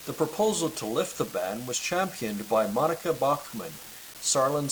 The proposal to lift the ban was championed by Monika Bachmann, Saarland's